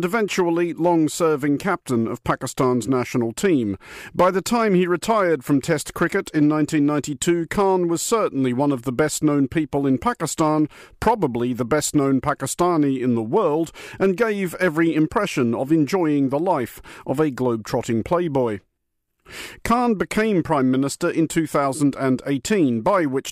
eventually long serving captain of Pakistan's national team. By the time he retired from Test cricket in 1992, Khan was certainly one of the best known people in Pakistan, probably the best known Pakistani in the world, and gave every impression of enjoying the life of a globe trotting playboy. Khan became Prime Minister in 2018, by which